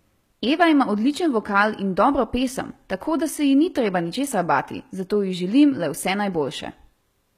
Eva ima odličen vokal in dobro pesem, tako da se ji ni treba ničesar bati, zato ji želim le vse najboljše!